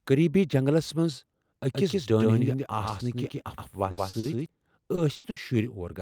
قریبی جنگلس منز أكِس ڈٲنہِ ہندِ آسنچہِ افواہِ كِنۍ ٲسۍ نہٕ شُرۍ اور